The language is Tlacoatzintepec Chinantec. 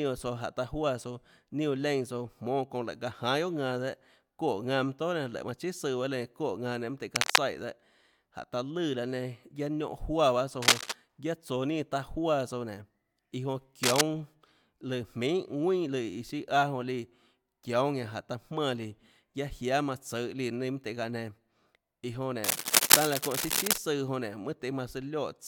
ninâ juáhã tsoå jánhå taã juáã tsouã ninâ uã leínã tsouã jmónâ çounã léhå çaã jánâ guiohà ðanã dehâ çoè ðanã mønã tóà nenã léhå manã chíà søã bahâ léinã çoè ðanã nenã mønâ tøhê çaã tsaiè dehâ jánhå taã lùã laã nenã guiaâ niónhã juáã bahâ tsouã jonã guiaâ tsoå ninâ taã juáã tsouã nénå iã jonã çiónâ lùã minhà ðuinà iã lùã iã siâ aâ jonã líã çiónâ ñanã jánhå taã jmánã líã guiaâ jiáâ manã tsøhå líã nenã mønâ tøhê çaã nenã iã jonã nénå tanã láhã çónhã chiâ chíà søã jonã nénå mønâ tøhê manã søã lioè